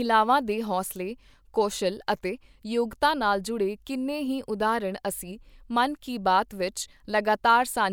ਮਹਿਲਾਵਾਂ ਦੇ ਹੌਸਲੇ, ਕੌਸ਼ਲ ਅਤੇ ਯੋਗਤਾ ਨਾਲ ਜੁੜੇ ਕਿੰਨੇ ਹੀ ਉਦਾਹਰਣ ਅਸੀਂ ਮਨ ਕੀ ਬਾਤ ਵਿੱਚ ਲਗਾਤਾਰ